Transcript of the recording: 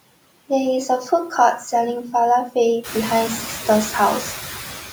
there is a food court selling Falafel behind Sister's house